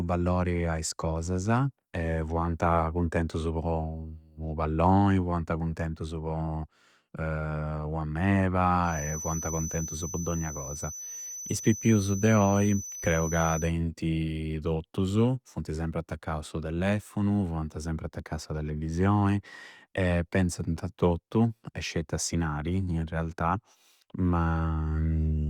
valloris a is cosasa, fuanta contenutsu po u palloi, fuanta cuntentusu po ua meba e fuanta cuntentusu po d'ognia cosa. Is pippiusu de oi creu ca teinti tottusu, funti sempri attaccau a su telefunu, funti sempri attaccau a sa televisioi e penzanta tottu e scetti a s'inari in realtà ma.